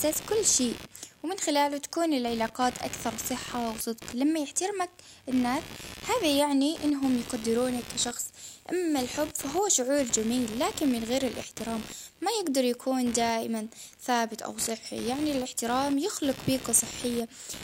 أساس كل شيء، ومن خلاله تكون العلاقات أكثر صحة وصدق، ولما يحترمك الناس، هذا يعني أنهم يقدرونك كشخص، أما الحب فهو شعور جميل، لكن من غير الإحترام ما يقدر يكون دائما ثابت أو صحي، يعني الإحترام يخلق بيئة صحية